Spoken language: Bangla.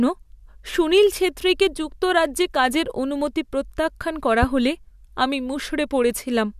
সুনীল ছেত্রীকে যুক্তরাজ্যে কাজের অনুমতি প্রত্যাখ্যান করা হলে আমি মুষড়ে পড়েছিলাম।